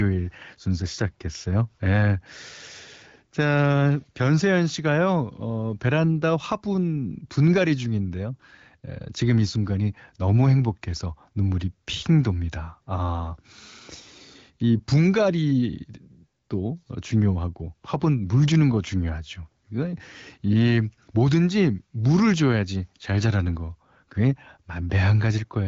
일요일 순서 시작했어요. 예. 자, 변세현 씨가요, 어, 베란다 화분 분갈이 중인데요. 예, 지금 이 순간이 너무 행복해서 눈물이 핑 돕니다. 아, 이 분갈이도 중요하고 화분 물 주는 거 중요하죠. 이거 이 뭐든지 물을 줘야지 잘 자라는 거 그게 만배한 가지일 거예요.